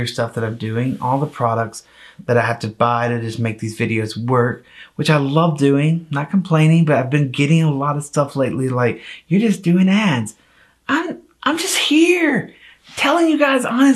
stuff that I'm doing, all the products that I have to buy to just make these videos work, which I love doing, not complaining, but I've been getting a lot of stuff lately like, you're just doing ads. I'm, I'm just here telling you guys honestly